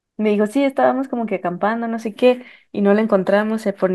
Me dijo, sí, estábamos como que acampando, no sé qué, y no la encontramos eh, por